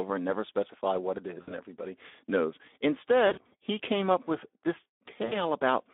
over and never specify what it is everybody knows. Instead, he came up with this tale about